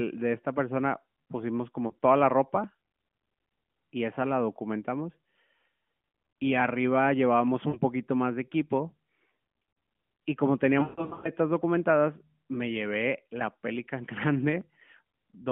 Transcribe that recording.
esta persona pusimos como toda la ropa y esa la documentamos. Y arriba llevábamos poquito más de equipo. Y como teníamos dos maletas documentadas, me llevé la Pelican grande